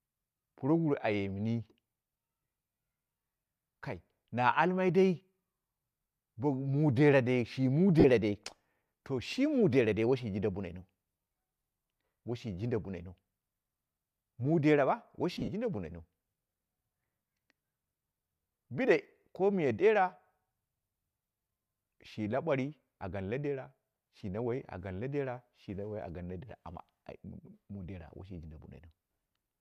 Proguru aye mini, kaina almai dai bo mu dera dai shi mu dera dai to shi mu dera dai washi jinda bunenu muu dera ba washi jinɗu bunen wu jire ko miya dera, shi nu bwari ai gan ladera, shi na wai a gan la dera, shi na wai angwa na dera, to mu dera washi jinda buwan wu,